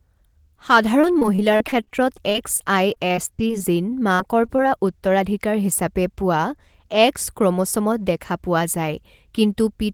সাধাৰণ মহিলাৰ ক্ষেত্ৰত এক্সআইএচটি জিন মাকৰ পৰা উত্তৰাধিকাৰ হিচাপে পোৱা এক্স ক্ৰম'ছ'মত দেখা পোৱা যায় কিন্তু